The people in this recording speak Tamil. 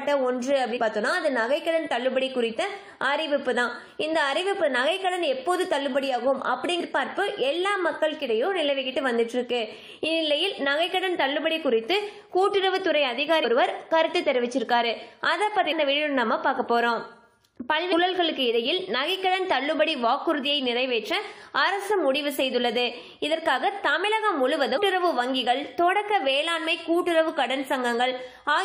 ஒன்று அப்படின்னு பார்த்தோம்னா அது நகைக்கடன் தள்ளுபடி குறித்த அறிவிப்பு தான் இந்த அறிவிப்பு நகைக்கடன் எப்போது தள்ளுபடியாகும் அப்படிங்கிற எதிர்பார்ப்பு எல்லா மக்கள்கிடையும் நிலவிக்கிட்டு வந்துட்டு இருக்கு இந்நிலையில் நகைக்கடன் தள்ளுபடி குறித்து கூட்டுறவுத்துறை அதிகாரி ஒருவர் கருத்து தெரிவிச்சிருக்காரு அதை பத்தி இந்த வீடியோ நம்ம பார்க்க போறோம் பல்வேறு சூழல்களுக்கு இடையில் நகைக்கடன் தள்ளுபடி வாக்குறுதியை நிறைவேற்ற அரசு முடிவு செய்துள்ளது இதற்காக தமிழகம் முழுவதும் கூட்டுறவு வங்கிகள் தொடக்க வேளாண்மை கூட்டுறவு கடன் சங்கங்கள்